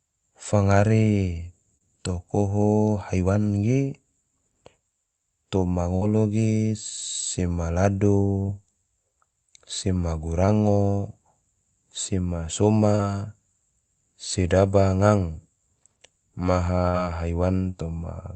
Fangare tokoho haiwan ge, toma ngolo ge sema lado, sema gurango, sema soma, sedaba ngang. maha haiwan toma